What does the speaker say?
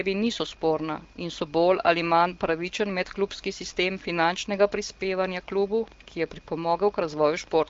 niso sporna in so bolj ali manj pravičen medklubski sistem finančnega prispevanja klubu, ki je pripomogel k razvoju